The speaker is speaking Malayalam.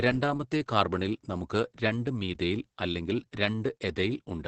രണ്ടാമത്തെ കാർബണിൽ നമുക്ക് രണ്ട് മീഥൈൽ അല്ലെങ്കിൽ രണ്ട് എഥൈൽ ഉണ്ട്.